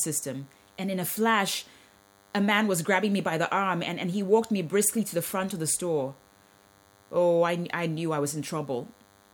system, and in a flash, a man was grabbing me by the arm and, and he walked me briskly to the front of the store. Oh, I, I knew I was in trouble.